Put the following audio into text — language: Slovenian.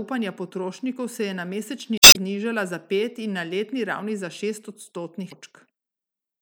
zaupanja potrošnikov se je na mesečni znižala za pet in na letni ravni za šest odstotnih točk.